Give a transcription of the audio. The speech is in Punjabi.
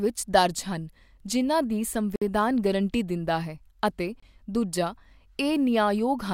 ਵਿੱਚ ਦਰਜ ਹਨ ਜਿਨ੍ਹਾਂ ਦੀ ਸੰਵਿਧਾਨ ਗਰੰਟੀ ਦਿੰਦਾ ਹੈ ਅਤੇ ਦੂਜਾ ਇਹ ਨਿਆਂਯੋਗ